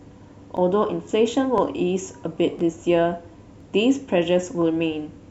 although inflation will ease a bit this year these pressures will remain